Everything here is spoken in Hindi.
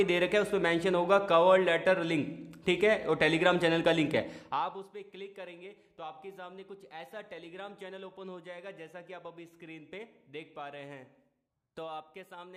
ही दे रखा है उसमें मेंशन होगा कवर लेटर लिंक ठीक है और टेलीग्राम चैनल का लिंक है आप उस पर क्लिक करेंगे तो आपके सामने कुछ ऐसा टेलीग्राम चैनल ओपन हो जाएगा जैसा कि आप अभी स्क्रीन पे देख पा रहे हैं तो आपके सामने